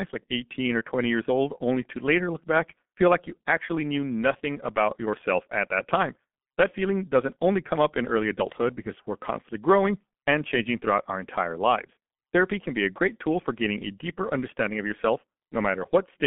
life, like 18 or 20 years old, only to later look back, feel like you actually knew nothing about yourself at that time. That feeling doesn't only come up in early adulthood because we're constantly growing and changing throughout our entire lives. Therapy can be a great tool for gaining a deeper understanding of yourself no matter what stage